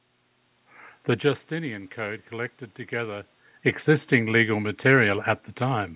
The Justinian Code collected together existing legal material at the time.